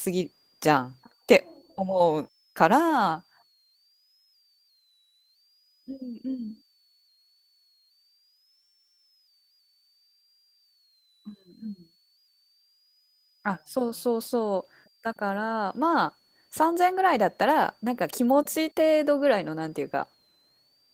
過ぎじゃんって思うから、うんうんうんうんあ、そうそうそう。だから、まあ、3000ぐらいだったら、なんか気持ち程度ぐらいの、なんていうか、